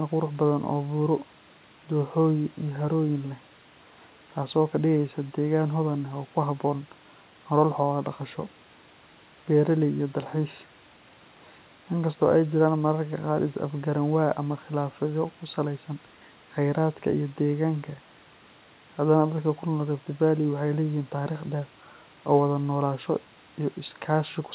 qurux badan oo buuro, dooxooyin, iyo harooyin leh, taasoo ka dhigaysa deegaan hodan ah oo ku habboon nolol xoolo-dhaqasho, beeraley, iyo dalxiis. Inkasta oo ay jiraan mararka qaar is-afgaranwaa ama khilaafaadyo ku saleysan kheyraadka iyo degaanka, haddana dadka ku nool Rift Valley waxay leeyihiin taariikh dheer oo wada noolaansho iyo iskaashi ku